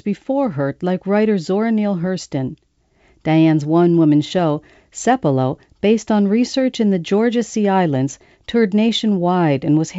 before her, like writer Zora Neale Hurston. Diane's one woman show, Sapelo, based on research in the Georgia Sea Islands, toured nationwide and was